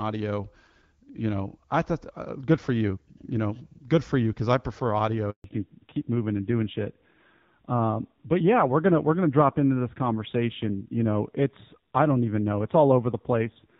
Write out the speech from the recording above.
audio, you know, I thought uh, good for you. You know, good for you because I prefer audio. can keep moving and doing shit. Um, but yeah, we're gonna we're gonna drop into this conversation. You know, it's I don't even know. It's all over the place.